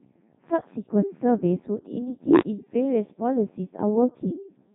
subsequent surveys would indicate if various policies are working